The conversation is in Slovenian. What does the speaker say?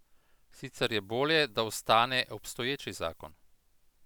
Sicer je bolje, da ostane obstoječi zakon.